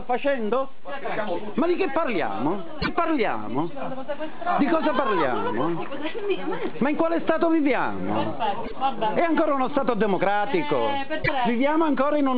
facendo? Ma di che parliamo? parliamo? Di cosa parliamo? Ma in quale Stato viviamo? È ancora uno Stato democratico? Eh, viviamo ancora in